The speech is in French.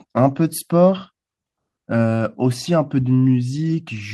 un peu de sport, euh, aussi un peu de musique, jeux